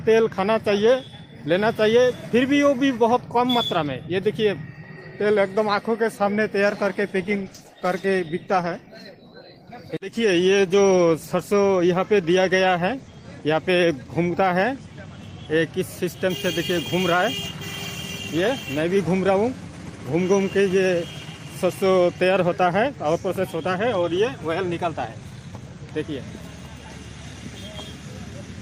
तेल खाना चाहिए लेना चाहिए फिर भी वो भी बहुत कम मात्रा में ये देखिए तेल एकदम आंखों के सामने तैयार करके पैकिंग करके बिकता है देखिए ये जो सरसों यहाँ पे दिया गया है यहाँ पे घूमता है ये किस सिस्टम से देखिए घूम रहा है ये मैं भी घूम रहा हूँ घूम घूम के ये सरसों तैयार होता है और प्रोसेस होता है और ये वहल निकलता है देखिए